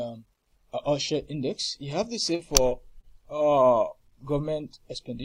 um, Usher uh, index. You have the same for uh, government expenditure.